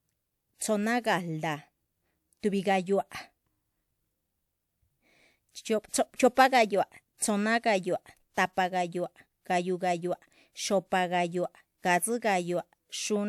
chohnna galdáh, tuhbi gayúahac, chiopa gayúahac, chohnna gayúahac,. tahpa gayúahac, ga´yu gayúahac, xo´pa gayúahac, gahdzí gayúahac, xuhnnaa